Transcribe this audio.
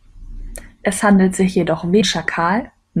Es handelt sich jedoch Schakal